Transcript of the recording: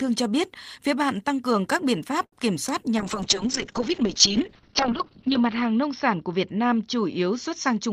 Thương cho biết, phía bạn tăng cường các biện pháp kiểm soát nhằm phòng chống dịch COVID-19. Trong lúc nhiều mặt hàng nông sản của Việt Nam chủ yếu xuất sang Trung